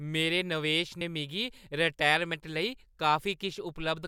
मेरे नवेश ने मिगी रटैरमैंट लेई काफी किश उपलब्ध